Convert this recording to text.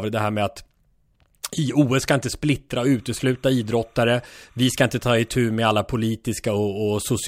det, det här med att OS ska inte splittra och utesluta idrottare. Vi ska inte ta itu med alla politiska och, och,